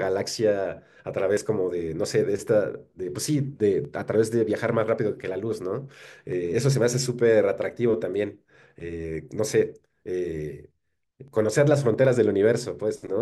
galaxia a través como de, no sé, de esta, de, pues sí, de, a través de viajar más rápido que la luz, ¿no? Eh, eso se me hace súper atractivo también, eh, no sé, eh, conocer las fronteras del universo, pues, ¿no?